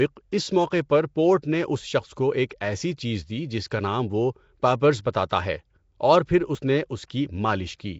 اس موقع پر پورٹ نے اس شخص کو ایک ایسی چیز دی جس کا نام وہ 'پاپرز' بتاتا ہے اور پھر اس نے اس کی مالش کی۔